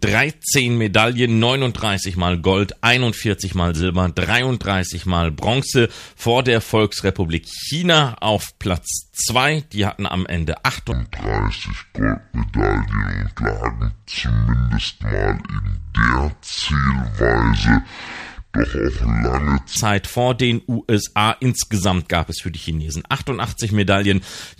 113 Medaillen, 39 mal Gold, 41 mal Silber, 33 mal Bronze vor der Volksrepublik China auf Platz 2. Die hatten am Ende 38 Goldmedaillen und lagen zumindest mal in der Zählweise doch auch lange Zeit Gold vor den USA. Insgesamt gab es für die Chinesen 88 Medaillen.